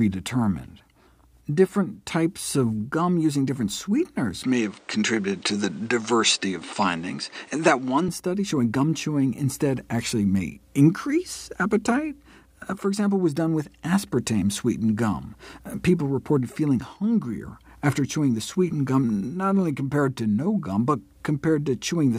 predetermined. Different types of gum using different sweeteners may have contributed to the diversity of findings. That one study showing gum chewing instead actually may increase appetite, uh, for example, was done with aspartame-sweetened gum. Uh, people reported feeling hungrier after chewing the sweetened gum, not only compared to no gum, but compared to chewing the